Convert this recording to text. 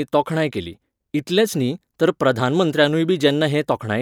तोखणाय केली. इतलेंच न्ही, तर प्रधानमंत्र्यानूयबी जेन्ना हे तोखणाये